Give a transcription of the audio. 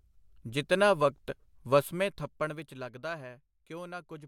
ਜਿਤਨਾ ਵਕਤ ਵਸਮੇਂ ਥੱਪਣ ਵਿਚ ਲੱਗਦਾ ਹੈ, ਕਿਉਂ ਨਾ ਕੁਝ